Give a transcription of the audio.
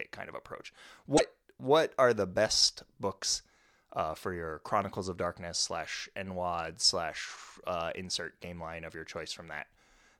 kind of approach what what are the best books uh, for your chronicles of darkness slash nwad slash uh, insert game line of your choice from that